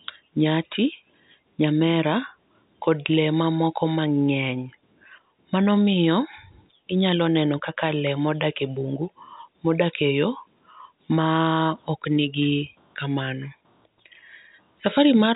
,nyati nyamera kod lee ma moko ma ngeny. Mano miyo inyalo neno kaka lee ma odak e bungu, ma odak e yo ma ok ni gi kamano. Safari mar